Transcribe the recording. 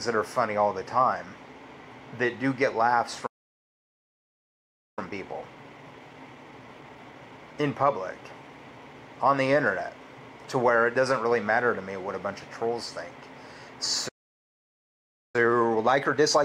that are funny all the time, that do get laughs from people in public, on the internet, to where it doesn't really matter to me what a bunch of trolls think. So, like or dislike